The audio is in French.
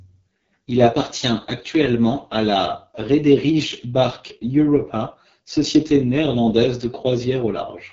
Il appartient actuellement à la Rederij Bark Europa, société néerlandaise de croisière au large.